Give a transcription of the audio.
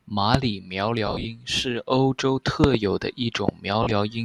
马里鹋鹩莺是澳洲特有的一种鹋鹩莺